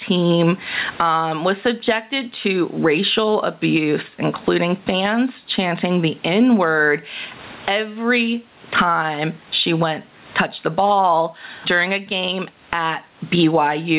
team, um, was subjected to racial abuse, including fans chanting the N word every time she went touch the ball during a game at BYU.